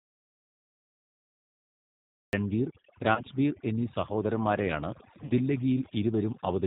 രൺവീർ, രാജ്വീർ എന്നീ സഹോദരന്മാരെയാണ് 'ദില്ലഗി'യിൽ ഇരുവരും